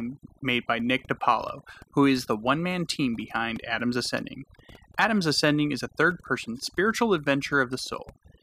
game made by Nick DiPaolo, who is the one man team behind Adam's Ascending. Adam's Ascending is a third person spiritual adventure of the soul.